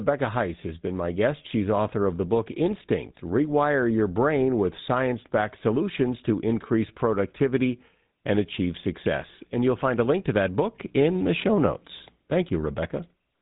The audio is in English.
Rebecca Heiss has been my guest. She's author of the book Instinct Rewire Your Brain with Science Backed Solutions to Increase Productivity and Achieve Success. And you'll find a link to that book in the show notes. Thank you, Rebecca.